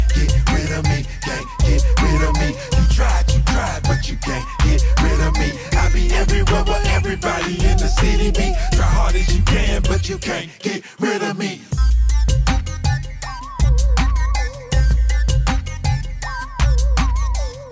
everywhere where everybody in the city be Try hard as you can, but you can't get rid of me